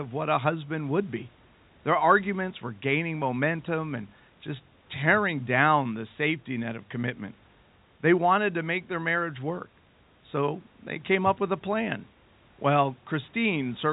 of what a husband would be. Their arguments were gaining momentum and just tearing down the safety net of commitment. They wanted to make their marriage work, so they came up with a plan. Well, Christine